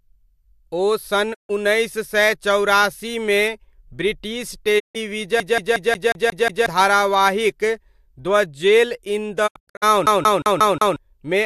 ओ सन् उन्नैस सय चौरासीमे ब्रिटिश टेलिविजन धारावाहिक 'the jewel in the crown' मे